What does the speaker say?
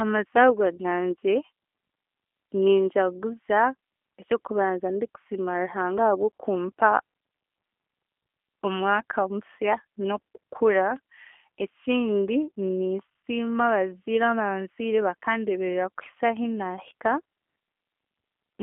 mazaagwa gangye, ninjaguza eky'okubanza ndikusiima Ruhanga ahabw'okumpa omwaka musya n'okukura ekindi, ninsiima abaziire abanzire bakandeeberera kuhisa ahi naahika,